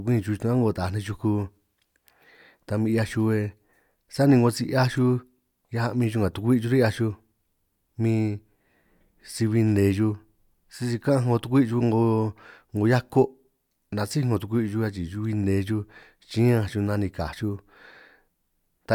tukumin xuj tán a'ngo taaj nej yuku, ta min 'hiaj yuhue sani 'ngo si 'hiaj xuj 'hiaj a'min xuj nga tukwi' xuj ri'hiaj xuj min si bin nne xuj, sisi kaanj 'ngo tukwi' xuj 'ngo hiako' nasíj 'ngo tukwi' xuj achij xuj bin nne xuj chi'ñanj xuj nanikaj xuj, taj